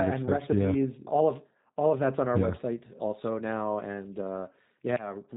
and stuff. recipes. Yeah. All of all of that's on our yeah. website also now, and uh, yeah,